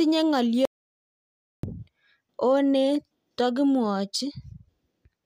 ngolyon o ne to kimwochin